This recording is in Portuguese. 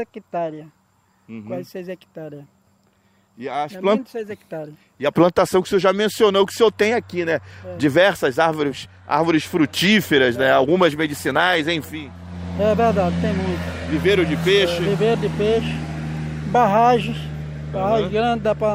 hectares. Uhum. Quase 6 hectares. E, as é plant... e a plantação que o senhor já mencionou, que o senhor tem aqui, né? É. Diversas árvores, árvores frutíferas, é. né? Algumas medicinais, enfim. É verdade, tem muito. Viveiro de peixe. É, viveiro de peixe. Barragens. Barragens uhum. grande, dá para